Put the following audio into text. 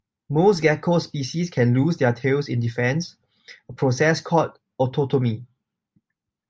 Most gecko species can lose their tails in defense, a process called autotomy.